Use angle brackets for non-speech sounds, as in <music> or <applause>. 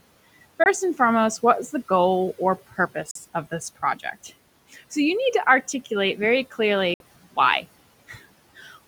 First and foremost, what is the goal or purpose of this project? So, you need to articulate very clearly why. <laughs>